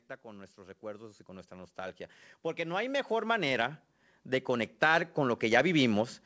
conecta con nuestros recuerdos y con nuestra nostalgia. Porque no hay mejor manera de conectar con lo que ya vivimos